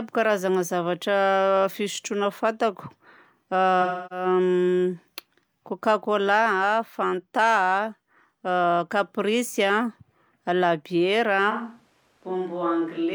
aby karazagna zavatra fisotroagna fantako: Cocacola a, fanta a, caprice a, labiera a, bonbon anglais